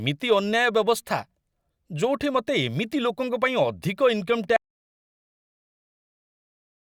ଏମିତି ଅନ୍ୟାୟ ବ୍ୟବସ୍ଥା ଯୋଉଠି ମତେ ଏମିତି ଲୋକଙ୍କ ପାଇଁ ଅଧିକ ଇନ୍‌କମ ଟ୍ୟାକ୍ସ